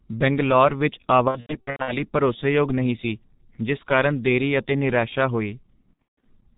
ਬੰਗਲੌਰ ਵਿੱਚ ਆਵਾਜਾਈ ਪ੍ਰਣਾਲੀ ਭਰੋਸੇਯੋਗ ਨਹੀਂ ਸੀ, ਜਿਸ ਕਾਰਨ ਦੇਰੀ ਅਤੇ ਨਿਰਾਸ਼ਾ ਹੋਈ।